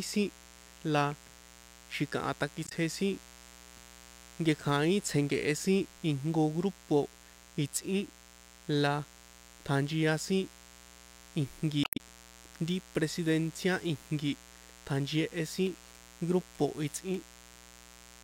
sin la xi̱kaha takitsje sin nkekjai̱n tsjénke̱he sin jnko grupo itsꞌín la tjanchia sin ijnki ri presidencia ijnki tjanchehe sin grupo itsꞌín